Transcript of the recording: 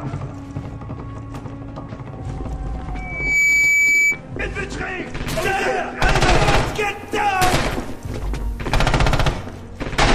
sir! Infantry! There! Let's get down!